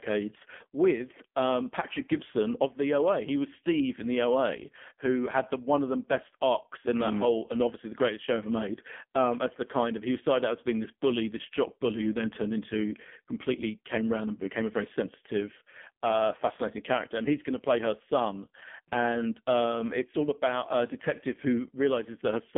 decades, with um, Patrick Gibson of the OA. He was Steve in the OA, who had the one of the best arcs in that mm. whole, and obviously the greatest show ever made. Um, as the kind of he was started out as being this bully, this jock bully, who then turned into completely came round and became a very sensitive, uh, fascinating character. And he's going to play her son, and um, it's all about a detective who realizes that her